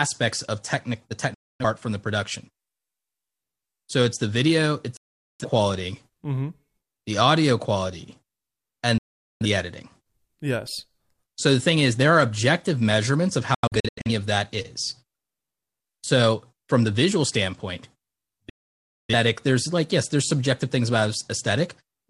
aspects of technic the technical part from the production. So it's the video, it's quality, mm-hmm. the audio quality, and the editing. Yes. So the thing is, there are objective measurements of how good any of that is. So from the visual standpoint, aesthetic, there's like, yes, there's subjective things about aesthetic,